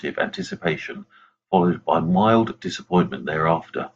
anticipation, followed by mild disappointment thereafter.